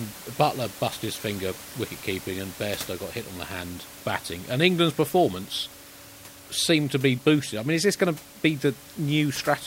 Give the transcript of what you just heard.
and Buttler busted his finger wicket keeping, and Bairstow got hit on the hand batting. And England's performance seemed to be boosted. I mean, is this going to be the new strategy?